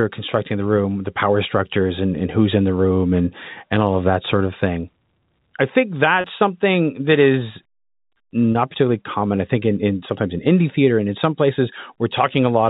constructing the room, the power structures, and, and who's in the room, and and all of that sort of thing. I think that's something that is not particularly common. I think in, in sometimes in indie theater and in some places we're talking a lot